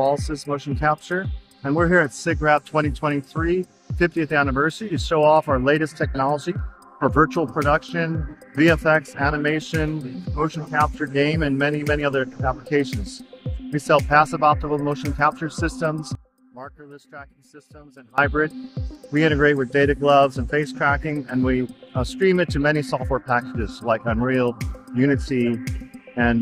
Qualisys Motion Capture, and we're here at SIGGRAPH 2023 50th anniversary to show off our latest technology for virtual production, VFX, animation, motion capture game, and many, many other applications. We sell passive optical motion capture systems, markerless tracking systems, and hybrid. We integrate with data gloves and face tracking, and we uh, stream it to many software packages like Unreal, Unity, and